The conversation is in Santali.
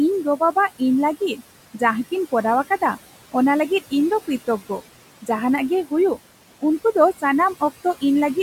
ᱤᱧ ᱜᱚᱼᱵᱟᱵᱟ ᱤᱧ ᱞᱟᱹᱜᱤᱫ ᱡᱟᱦᱟ ᱠᱤᱱ ᱠᱚᱨᱟᱣ ᱟᱠᱟᱫᱟ ᱚᱱᱟ ᱞᱟᱹᱜᱤᱫ ᱤᱧ ᱫᱚ ᱠᱨᱤᱛᱚᱜᱜᱚ ᱾ ᱡᱟᱦᱟᱱᱟᱜ ᱜᱮ ᱦᱩᱭᱩᱜ ᱩᱝᱠᱩ ᱫᱚ ᱥᱟᱱᱟᱢ ᱚᱠᱛᱚ ᱤᱧ ᱞᱟᱹᱜᱤᱫ